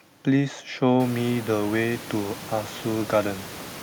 please show me the way to Ah Soo Garden